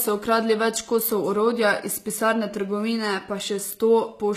so ukradli več kosov orodja, iz pisarne trgovine pa še sto